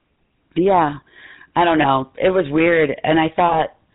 yeah, I don't know. It was weird. And I thought